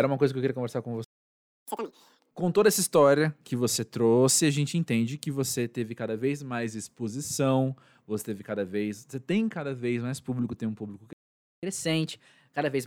uma coisa que eu queria conversar com você também. Com toda essa história que você trouxe, a gente entende que você teve cada vez mais exposição, você teve cada vez. Você tem cada vez mais público, tem um público crescente, cada vez